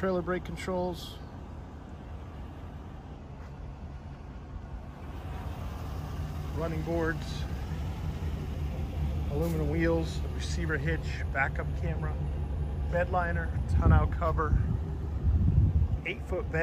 trailer brake controls, running boards, aluminum wheels, receiver hitch, backup camera, bed liner, tonneau cover, eight foot